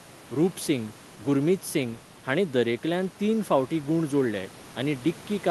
रूप सिंग, गुरमीत सिंग हांणी दरेकल्यान तीन फावटीं गूण जोडले, आनी डिक्की